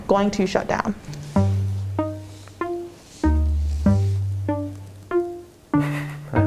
Going to shut down. I